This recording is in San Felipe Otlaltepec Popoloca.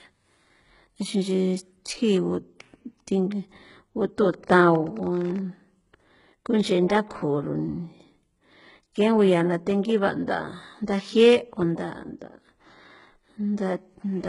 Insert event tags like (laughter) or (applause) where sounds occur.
(noise) nixin nchi thjigu thingi guto tao kuchenda kjurron ke ngu yaa ndathe ngiva nda ndaje' konda nda nda nda nda